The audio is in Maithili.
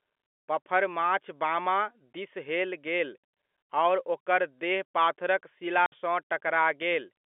पफरमाछ बामाँ दिस हेल गेल आओर ओकर देह पाथरक शिलासँ टकरा गेल।